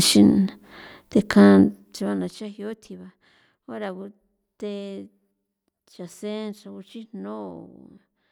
nixin tekjan nche jio tiba ora gute chaseen cha uchijno